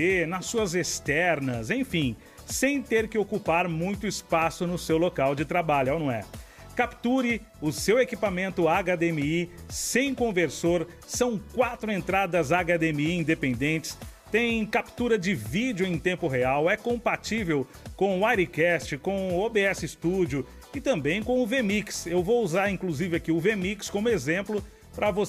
nas suas externas, enfim, sem ter que ocupar muito espaço no seu local de trabalho, ou não é? Capture o seu equipamento HDMI sem conversor, são quatro entradas HDMI independentes tem captura de vídeo em tempo real, é compatível com o Wirecast, com o OBS Studio e também com o VMix. Eu vou usar inclusive aqui o VMix como exemplo para você